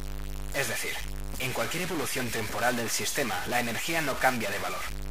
Es decir, en cualquier evolución temporal del sistema la energía no cambia de valor.